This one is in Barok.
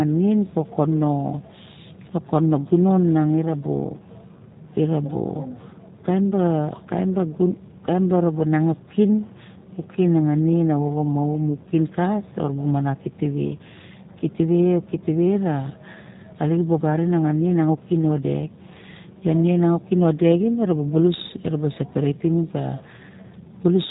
a nien koko ne gunon mong irabo taem baro taem baro kin u kin a oxo ma aun u kin kas miana kidi we kiti we ra urubu garin kundek yong kino dek im era ba sepereiti a bulus